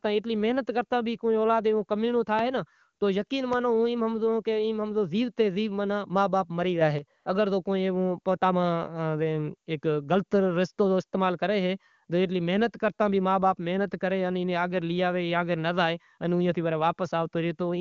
محنت کرتے بھی اولاد کمینڑو تھائے تو عقین ہمزو تو زیوتا زیوتا ما باپ مری گیا ایں لازمی کو شیارے رو صلاح کرسے آئل ناں کئی نام اہیں کو سروس نو آئل اہے ای بھی لگوی تو ای بھی صحیح اہے۔ سروس نو بھی صحیح اہے مثال جام اہیں ہازکل سروس آئل سوٹھو ہلے